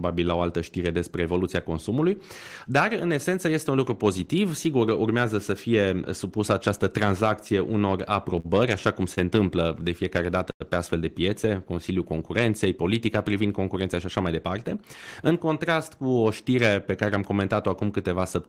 probabil la o altă știre despre evoluția consumului, dar în esență este un lucru pozitiv, sigur urmează să fie supusă această tranzacție unor aprobări, așa cum se întâmplă de fiecare dată pe astfel de piețe, cum Consiliul Concurenței, politica privind concurența și așa mai departe. În contrast cu o știre pe care am comentat-o acum câteva